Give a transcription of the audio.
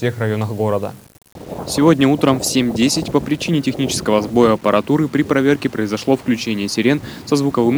всех районах города. Сегодня утром в 7.10 по причине технического сбоя аппаратуры при проверке произошло включение сирен со звуковым